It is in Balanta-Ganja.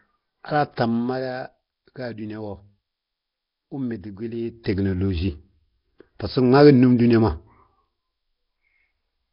halaa tta mmada ga adúyaa wo uu mméti gwili gtegnoloji. Gaatu gmaa gi nnúm dúniyaa ma.